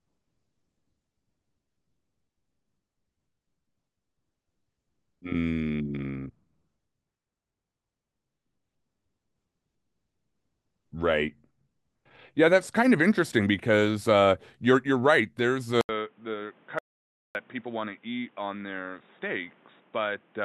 Mm, right. Yeah, that's kind of interesting because uh, you're you're right. There's uh, the cuts that people want to eat on their steaks, but